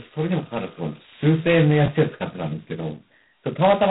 それにもかかわらず、数千円の安いやつ買ってたんですけど、ちょっとたまたま